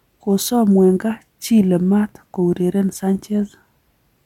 Kosom Wenger Chile maat koureren Sanchez